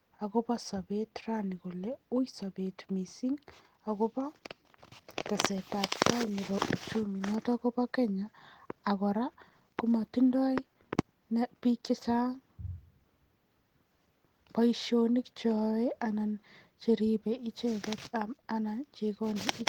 akobi sabet rani kole ui sabet mising akobo tesetabtai nebo bichu akobo kenya akora komatinyei bik chechang boishonik cheribei ichek. Akora komatinyei